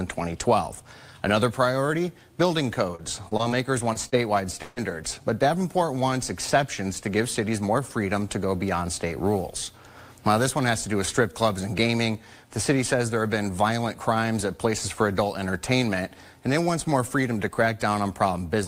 2012. Another priority, building codes. Lawmakers want statewide standards, but Davenport wants exceptions to give cities more freedom to go beyond state rules. Now, this one has to do with strip clubs and gaming. The city says there have been violent crimes at places for adult entertainment, and it wants more freedom to crack down on problem